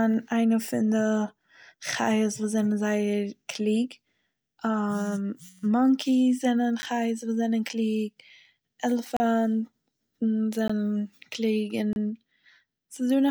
איינער פון די חיות וואס זענען זייער קליג, מאנקי'ס זענען חיות וואס זענען קליג, עלעפאנט'ן זענען קליג און ס'דא נאך